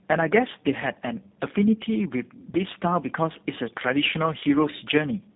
and I guess they had an affinity with this style because it's a traditional hero's journey